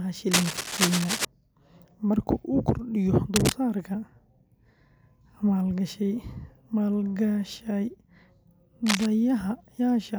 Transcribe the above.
shilling-ka Kenya. Marka uu kordhiyo dulsaarka, maalgashadayaasha